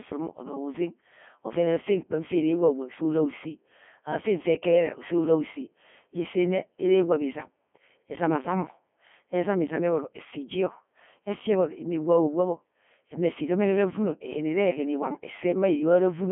asum onọọ hoza. bhoven ta re wap a wap kpạm soo ra bhosạạ, afan fe kere na soo ra bho saa iyesenne arra wap izam, ezam azam, ezam ebhoto eti ji, eti eboro ewap owap ọ eti domene ravun ehen iwang eseng khayo aravun